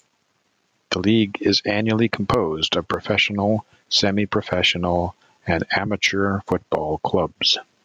The league is annually composed of professional, semi-professional, and amateur football clubs.